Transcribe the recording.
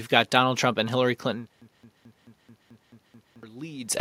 got Donald Trump and Hillary Clinton leads